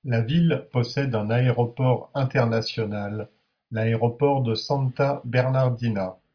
La ville possède un aéroport international, l'Aéroport de Santa Bernardina.